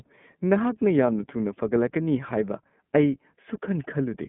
ꯅꯍꯥꯛꯅ ꯌꯥꯝꯅ ꯊꯨꯅ ꯐꯒꯠꯂꯛꯀꯅꯤ ꯍꯥꯏꯕ ꯑꯩ ꯁꯨꯡꯈꯟ-ꯈꯜꯂꯨꯗꯦ꯫